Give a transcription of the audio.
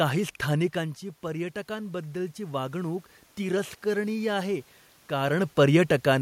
काही स्थानिकांची पर्यटकांबद्दलची वागणूक तिरस्करणीय आहे, कारण पर्यटकांना